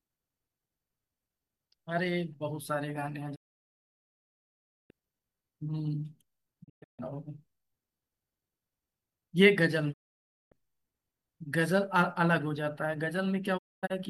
अरे बहुत सारे गाने हैं हम्म ये गाना हो ये गजल गजल अ- अलग हो जाता है गजल में क्या होता है